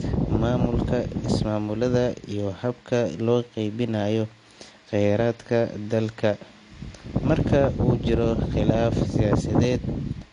maamulka ismaamulada iyo habka loo qeybinayo kheyraadka dalka. Marka uu jiro khilaaf siyaasadeed